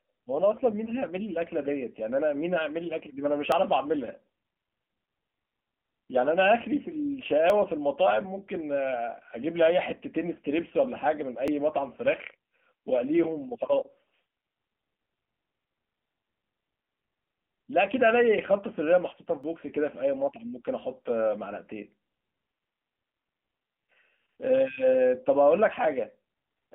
هو انا اصلا مين هيعمل لي الاكله ديت يعني انا مين هيعمل لي الاكله دي ما انا مش عارف اعملها يعني انا اخري في الشقاوه في المطاعم ممكن آه، اجيب لي اي حتتين ستريبس ولا حاجه من اي مطعم فراخ واقليهم وخلاص لا كده الاقي خلطه سريه محطوطه في بوكس كده في اي مطعم ممكن احط آه، معلقتين آه، آه، طب اقول لك حاجه